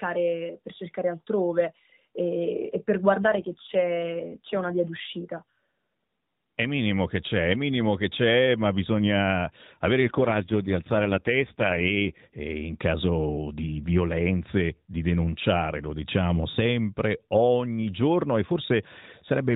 cercare, per cercare altrove e, e, per guardare che c'è, c'è una via d'uscita. È minimo che c'è, è minimo che c'è, ma bisogna avere il coraggio di alzare la testa e, e, in caso di violenze di denunciare, lo diciamo sempre, ogni giorno e forse sarebbe il